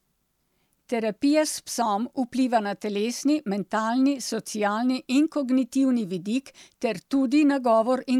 Terapija s psom vpliva na telesni, mentalni, socialni in kognitivni vidik ter tudi na govor